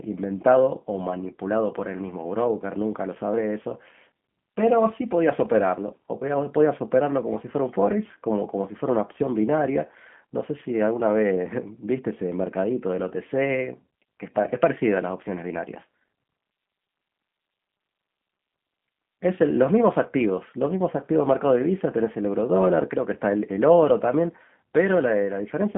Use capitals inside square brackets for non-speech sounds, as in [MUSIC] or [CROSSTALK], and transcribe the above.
inventado o manipulado por el mismo broker, nunca lo sabré eso pero sí podías operarlo, o podía- podías operarlo como si fuera un forex, como, como si fuera una opción binaria. No sé si alguna vez [LAUGHS] viste ese mercadito del OTC, que es, pa- es parecida a las opciones binarias. Es el- los mismos activos, los mismos activos mercado de divisas, tenés el euro dólar, creo que está el, el oro también, pero la, la diferencia